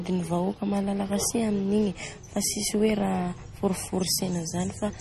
vahoaka malalaka si aminigny fa tsisy hoe ra nifôrifôrisena zany, fa